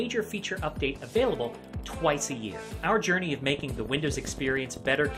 major feature update available twice a year. Our journey of making the Windows experience better